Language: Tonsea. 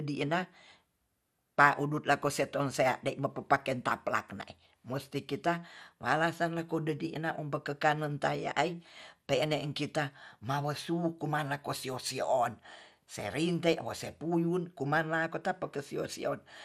dedina pa udut lako se tonsea de be papa paken taplak na'e musti kita ngalasan nekode di'na pekekanen taya ai pe'nen kita mamosuku manako sio-sio on serinte wose puyun komanla kotapeke sio-sion